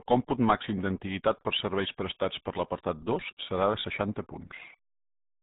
còmput màxim d'antiguitat per serveis prestats per l'apartat dos serà de seixanta punts.